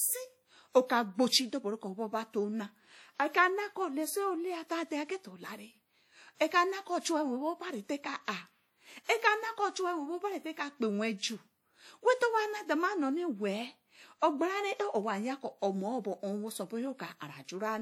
na dorbo nu ro baiba tóó na, oka na ko, leso lie tadai ageta olara oka na kóó chu wa wen bóó obari teka ar ena kóó chuwa wen obari te kpew du- wey towa na dama nukeni wai kpara á ó mor bar,